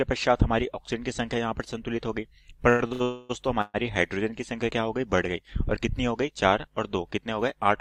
पश्चात हमारी ऑक्सीजन की संख्या यहाँ पर संतुलित हो गई पर दोस्तों हमारी हाइड्रोजन की संख्या क्या हो गई बढ़ गई और कितनी हो गई चार और दो कितने हो गए आठ